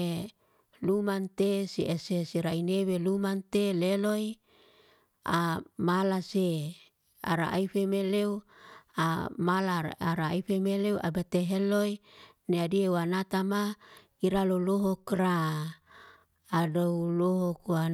Ne lumante se ese sirainewe lumante leloy. Amala se araife meleu. Amalar araife meleu abate heloy ne diewanatama ira luluhukra.